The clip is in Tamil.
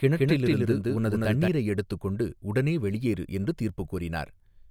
கிணற்றிலிருந்து உனது தண்ணீரை எடுத்துக் கொண்டு உடனே வெளியேறு என்று தீர்ப்புக் கூறினார்.